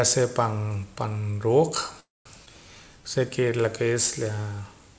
sea pan pan rooq osea lo ke es laa